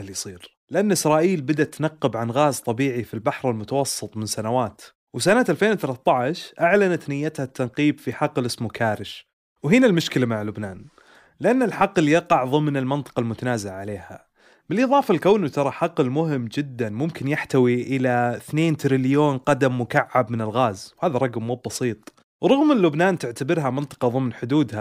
يصير لان اسرائيل بدات تنقب عن غاز طبيعي في البحر المتوسط من سنوات وسنة 2013 أعلنت نيتها التنقيب في حقل اسمه كارش وهنا المشكلة مع لبنان لأن الحقل يقع ضمن المنطقة المتنازع عليها بالإضافة لكونه ترى حقل مهم جدا ممكن يحتوي إلى 2 تريليون قدم مكعب من الغاز وهذا رقم مو بسيط ورغم أن لبنان تعتبرها منطقة ضمن حدودها